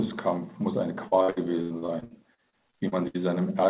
Todeskampf muss eine Qual gewesen sein, wie man sie seinem